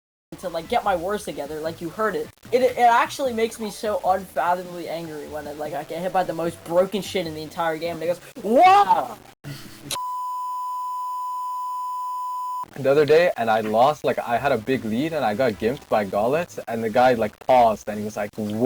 to like get my words together. Like you heard it. It it actually makes me so unfathomably angry when I like I get hit by the most broken shit in the entire game, and it goes wow. the other day and I lost. Like I had a big lead and I got gimped by Gauntlet and the guy like paused and he was like,